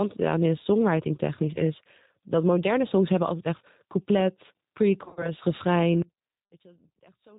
aan is, songwriting technisch, is dat moderne songs hebben altijd echt couplet, pre-chorus, refrein. Weet je, echt zo'n